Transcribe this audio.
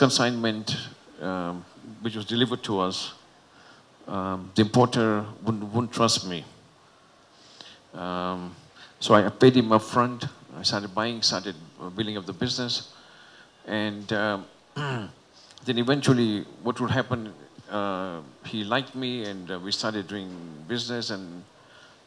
consignment, um, which was delivered to us, um, the importer wouldn't, wouldn't trust me. Um, so I paid him up front. I started buying, started building up the business. And um, then eventually what would happen uh, he liked me and uh, we started doing business and,